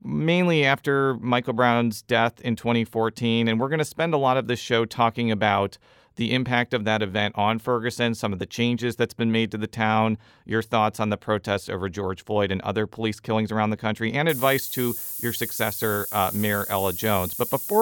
mainly after Michael Brown's death in 2014. And we're going to spend a lot of this show talking about the impact of that event on Ferguson, some of the changes that's been made to the town, your thoughts on the protests over George Floyd and other police killings around the country, and advice to your successor, uh, Mayor Ella Jones. But before